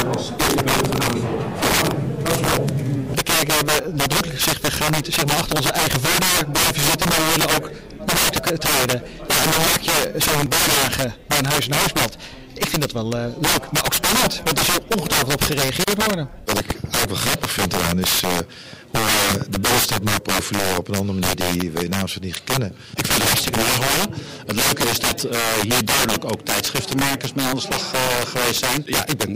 ook als eerste burger van Amersfoort van harte de kerken hebben nadrukkelijk gezegd: we gaan niet zeg maar, achter onze eigen voordeur blijven zitten, maar we willen ook naar buiten treden. Ja, en dan maak je zo'n bijlage bij een huis-en-huisblad. Ik vind dat wel eh, leuk, maar ook spannend, want daar zal ongetwijfeld op gereageerd worden. Wat ik eigenlijk wel grappig vind eraan is eh, hoe we de binnenstad mooi profileren op een andere manier die we in Amsterdam niet kennen. Ik vind het hartstikke mooi geworden. Het leuke is dat eh, hier duidelijk ook tijdschriftenmakers mee aan de slag geweest zijn. Ja, ik ben